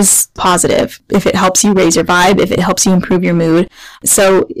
is positive if it helps you raise your vibe, if it helps you improve your mood. So it